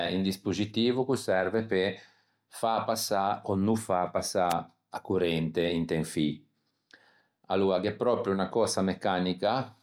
un dispoxitivo ch'o serve pe fâ passâ ò no fâ passâ a corrente inte un fî. Aloa gh'é pròpio unna cösa mecanica